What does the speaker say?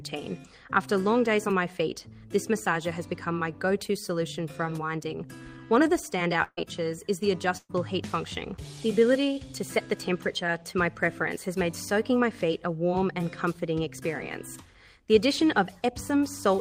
routine. After long days on my feet, this massager has become my go to solution for unwinding. One of the standout features is the adjustable heat function. The ability to set the temperature to my preference has made soaking my feet a warm and comforting experience. The addition of Epsom salt